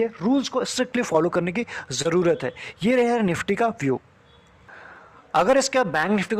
है रूल्स को strictly follow करने की ज़रूरत है ये रहे निफ्टी का व्यू अगर इसके बैंक निफ्टी को